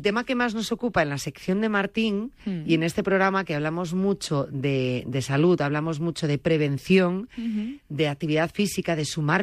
tema que más nos ocupa en la sección de Martín mm. y en este programa que hablamos mucho de, salud, hablamos mucho de prevención, de actividad física, de sumar